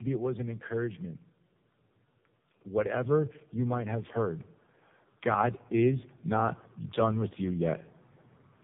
it was an encouragement. Whatever you might have heard, God is not done with you yet.